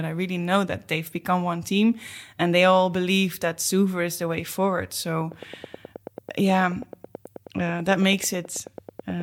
I really know that they've become one team and they all believe that Zoover is the way forward. So, yeah, uh, that makes it.